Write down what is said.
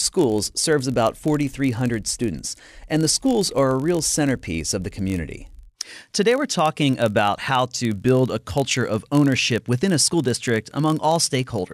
Schools serves about 4,300 students, and the schools are a real centerpiece of the community. Today, we're talking about how to build a culture of ownership within a school district among all stakeholders.